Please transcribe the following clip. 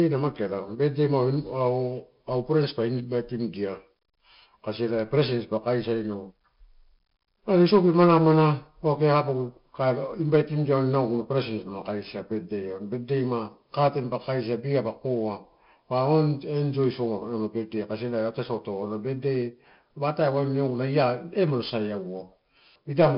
na mageala. Birthday ma au ini friends pa invatimudia, kasi ela present dipa kaisaino, wain pe malamala, paua kee dipa lama kaisia birthday ai. Birthday ma katen pa kaisia beer pa koa, pa on enjoy soma auna birthday ai. Kasi ela ine ataisauto auna birthday pa atai auna year ia mulo saiauai iamulo